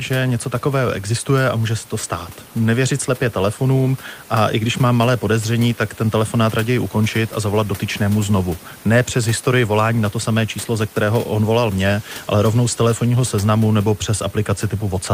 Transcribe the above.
že něco takového existuje a může se to stát. Nevěřit slepě telefonům a i když mám malé podezření, tak ten telefonát raději ukončit a zavolat dotyčnému znovu. Ne přes historii volání na to samé číslo, ze kterého on volal mě, ale ale rovnou z telefonního seznamu nebo přes aplikaci typu WhatsApp